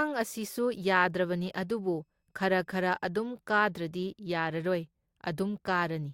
ꯑꯁꯤꯁꯨ ꯌꯥꯗ꯭ꯔꯕꯅꯤ ꯑꯗꯨꯕꯨ ꯈꯔ ꯈꯔ ꯑꯗꯨꯝ ꯀꯥꯗ꯭ꯔꯗꯤ ꯌꯥꯔꯔꯣꯏ, ꯑꯗꯨꯝ ꯀꯥꯔꯅꯤ꯫